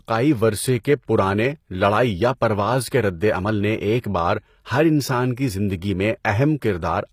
ارتقائی ورثے کے پرانے 'لڑائی یا پرواز' کے رد عمل نے ایک بار ہر انسان کی زندگی میں اہم کردار